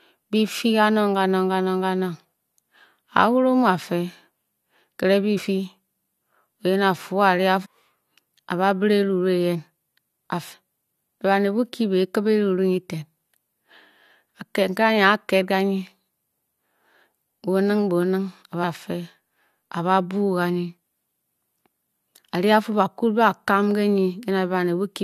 bi-fii kanong kanong kanong kanong kanong a-a wure omu afe, kireng bi-fii wo yen afuo a-re a-fu a-ba bìrě eruru eyen a-fe bě baned bokye bě bei kibě erune nyi ten, a-ked kanyi, a-a ked kanyi bo-o nig bo-onig, a-ba a-fe, a-ba boo ganyi, a-ri a-fu bakwud ba-a kam ke-nyi ke na bě bàné bokyi